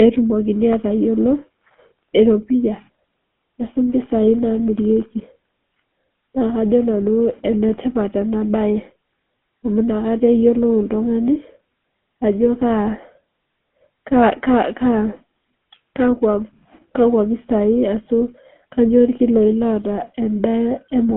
etumokini atayiolo eropia ashu, impisai namirieki naa, kajo nanu enetipat ena bae amu, inakata eyiolou oltungani ajo kaa kakwa pisai ashu, kainyioo irkiloi lotaa endaa